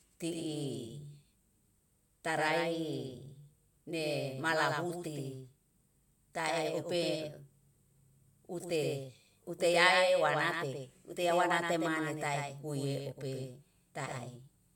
tii tarae me malahuti tae ope ute ute yae wante. Ute yae wanate, ute yae wanate maneh tae uye upe tae,